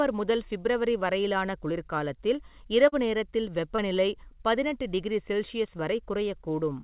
முதல் பிப்ரவரி வரையிலான குளிர்காலத்தில் இரவு நேரத்தில் வெப்பநிலை பதினெட்டு டிகிரி செல்ஷியஸ் வரை குறையக்கூடும்.